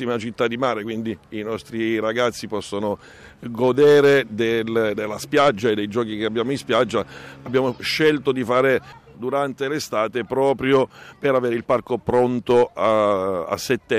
città di mare, quindi i nostri ragazzi possono godere del, della spiaggia e dei giochi che abbiamo in spiaggia. Abbiamo scelto di fare durante l'estate proprio per avere il parco pronto a, eh, a